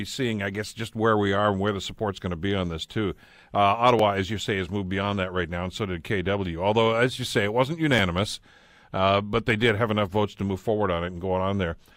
seeing, I guess, just where we are and where the support's going to be on this too. Uh, Ottawa, as you say, has moved beyond that right now, and so did KW. Although, as you say, it wasn't unanimous, uh, but they did have enough votes to move forward on it and go on there.